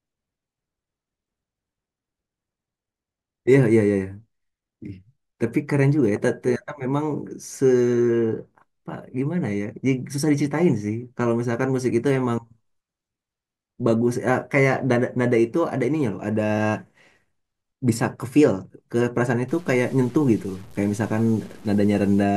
Iya iya iya. iya. Ih, Tapi keren juga ya, ter- ternyata memang se apa gimana ya? Jadi susah diceritain sih. Kalau misalkan musik itu emang bagus ya, kayak nada, nada itu ada ininya loh, ada bisa ke feel, ke perasaan itu kayak nyentuh gitu loh. Kayak misalkan nadanya rendah,